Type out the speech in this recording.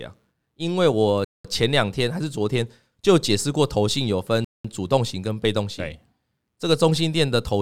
啊？因为我前两天还是昨天就解释过，投信有分主动型跟被动型。这个中心店的投